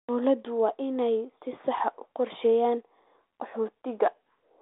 Dawladdu waa inay si sax ah u qorsheysaa qaxootiga.